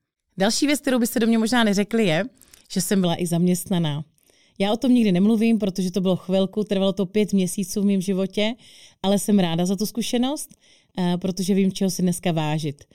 Další věc, kterou byste do mě možná neřekli, je, že jsem byla i zaměstnaná. Já o tom nikdy nemluvím, protože to bylo chvilku, trvalo to pět měsíců v mém životě, ale jsem ráda za tu zkušenost, eh, protože vím, čeho si dneska vážit.